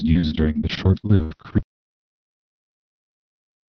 used during the short-lived Cretan